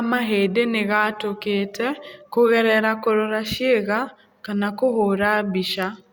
mahĩndĩ nĩ gatũkĩte kũgerera kũrora ciĩga kana kũhũra mbica.